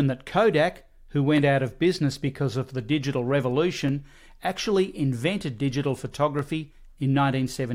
that Kodak, who went out of business because of the digital revolution, actually invented digital photography in 1975